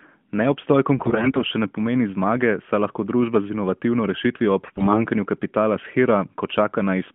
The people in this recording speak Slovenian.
Neobstoj konkurentov še ne pomeni zmage, saj lahko družba z inovativno rešitvijo ob pomanjkanju kapitala shira, ko čaka na